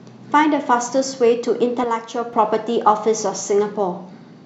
Find The fastest Way to Intellectual Property Office of Singapore